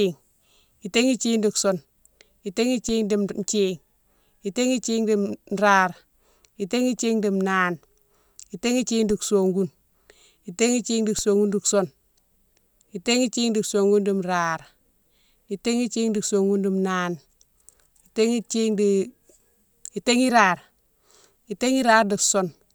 Itaghi thine di soune, itaghi thine di thine, itaghi thine di rare, itaghi thine di nane, itaghi thine di sogoune, itaghi thine di sogoune di soune, itaghi thine di sogoune thine, itaghi di sogoune di rare, itaghi thine di sogoune di nane, itaghi thine di, itaghi rare. Itaghi rare di soune,